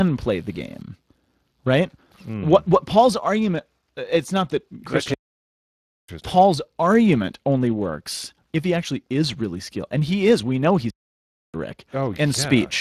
play the game, right? Mm. What what Paul's argument. Uh, it's not that Christianity Interesting. Paul's argument only works if he actually is really skilled, and he is, we know he's rhetoric oh, and yeah. speech